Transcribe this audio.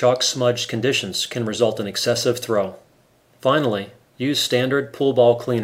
chalk smudged conditions can result in excessive throw. Finally, use standard pool ball